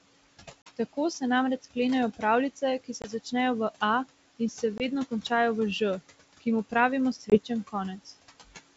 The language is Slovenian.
Tako se namreč sklenejo pravljice, ki začnejo v A in se vedno končajo v Ž, ki mu pravimo srečen konec.